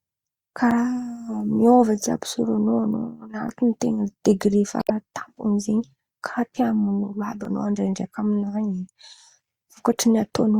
karàha miôva jiàby sôran̈ao an̈atiny degre fara-tampon̈y zen̈y karàha te hamon̈o olo àby an̈ao ndraindraiky aminany in̈y, vokatry ny ataon'olo